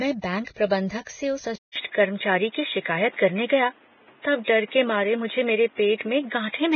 मैं बैंक प्रबंधक से उस अशिष्ट कर्मचारी की शिक़ायत करने गया तब डर के मारे मुझे मेरे पेट में गांठें